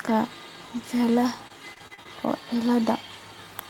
jaalaha ah cilladda?